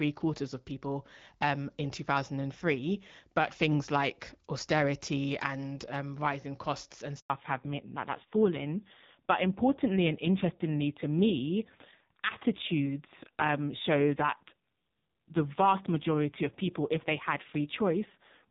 three quarters of people um, in 2003. But things like austerity and um, rising costs and stuff have meant that that's fallen. But importantly and interestingly to me, attitudes um, show that the vast majority of people, if they had free choice,